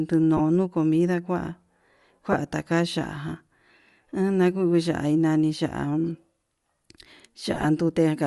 tununu comida kua, kua taka ya'á an uu takuni ya'á keinani ya'á ya'á ndute